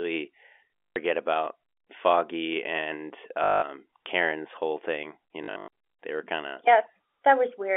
forget about Foggy and um, Karen's whole thing. You know, they were kind of yeah, that was weird.